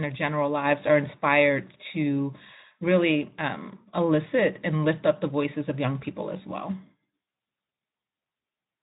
their general lives are inspired to really um, elicit and lift up the voices of young people as well